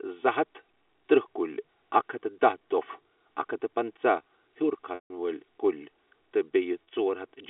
زٕہتھ تٔرہ کُلۍ ، اکھ ہتھ داہ دۄپھ ، اکھ ہتھَ پنژاہ ہِیور كُن وٲلۍ کُلۍ ، تہٕ بیٛیہِ ژۄرہتھَ